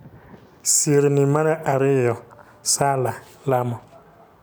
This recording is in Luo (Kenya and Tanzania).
Sirni mar ariyo: Salah (Lamo).